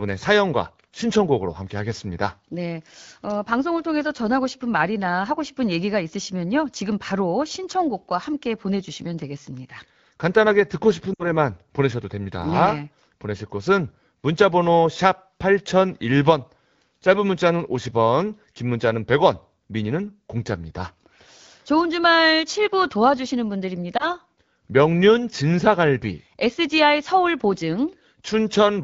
여러분의 사연과 신청곡으로 함께 하겠습니다. 네. 어, 방송을 통해서 전하고 싶은 말이나 하고 싶은 얘기가 있으시면요. 지금 바로 신청곡과 함께 보내주시면 되겠습니다. 간단하게 듣고 싶은 노래만 보내셔도 됩니다. 네. 보내실 곳은 문자번호 샵 8001번. 짧은 문자는 50원, 긴 문자는 100원, 미니는 공짜입니다. 좋은 주말 7부 도와주시는 분들입니다. 명륜 진사갈비, SGI 서울 보증, 춘천